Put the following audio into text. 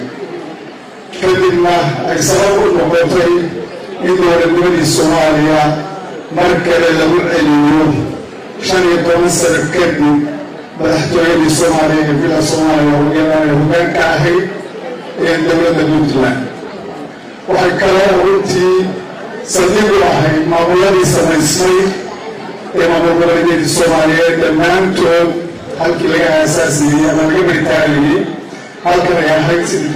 kadibna ay sabab u noqotay in dowladnimadii soomaaliya mar kale lagu celiyo shan iyo toban sano kadib madaxtooyadii soomaaliya ee bila soomaaliya hogaanka ahayd ee dowladda puntland waxay kaloo runtii sadiigu ahayd maamuladii samaysmay mamuqabadeedii soomaaliyeed dhammaantood halkii laga aasaasiyey ama laga baritaariyey halkan ayaa ahayd sidii